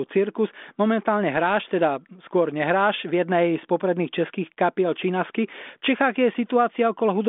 Cirkus. Momentálne hráš, teda skôr nehráš, v jednej z popredných českých kapiel Čínasky. V Čechách je situácia okolo